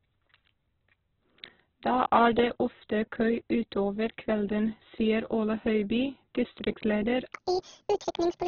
Da er det ofte kø utover kvelden, sier Ole Høiby, distriktsleder i utrykningspolitiet.